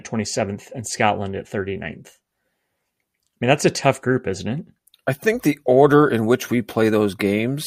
27th, and Scotland at 39th. I mean, that's a tough group, isn't it? I think the order in which we play those games